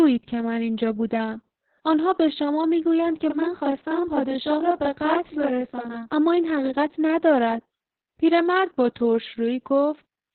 که من اینجا بودم. آنها به شما میگویند که من خواستم پادشاه را به قتل برسانم اما این حقیقت ندارد پیرمرد با ترش روی گفت